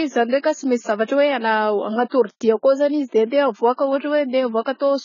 zany ndraika sy mainsy zavatra hoe agnao- agnaty ordi akao zany izy de andeha avaoka ôhatra hoe andeha avaoaka atao